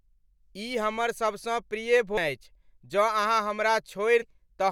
ई हमर सबसँ प्रिय अछि, जँ अहाँ हमरा छोड़ि तँ